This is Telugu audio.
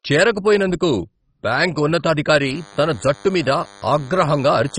చేరకపోయినందుకు బ్యాంక్ ఉన్నతాధికారి తన జట్టు మీద ఆగ్రహంగా